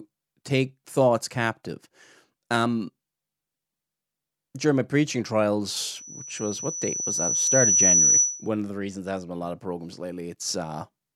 take thoughts captive? Um, during my preaching trials, which was what date was that? Start of January. One of the reasons there hasn't been a lot of programs lately. It's uh,